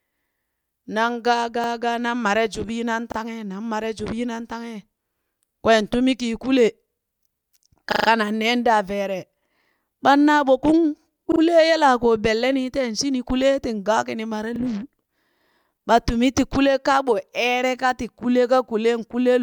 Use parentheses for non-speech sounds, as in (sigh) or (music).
Nan gaa gaa gaa nan mare jub yinan tanghe, nan mare jub yinan tanghe, kween tumi ki kule kanan neen daa veere. ɓan naabokung kulee yelaako belle nii tee shini kulee nin gaa kini mare lul, (noise) ɓa tumi ti kule ka ɓo eere ka ti kule ka kule kule